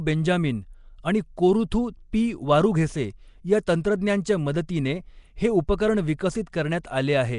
Benjamin आणि Koruthu P Varughese या तंत्रज्ञांच्या मदतीने हे उपकरण विकसित करण्यात आले आहे.